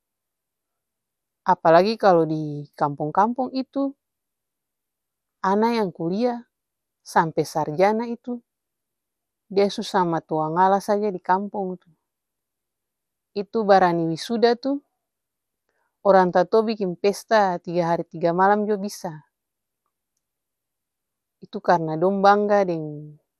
Apalagi kalu dikampong-kampong itu ana yang kulia sampe sarjana itu, dia su sama tuangala sa dikampong tuh. Itu barani wisuda tuh orang tatua biking pesta tiga hari tiga malam jua bisa. Itu karna dong bangga deng